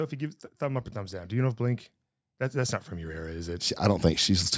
Sophie, give th- thumb up and thumbs down. Do you know if Blink that's that's not from your era, is it? She, I don't think she's too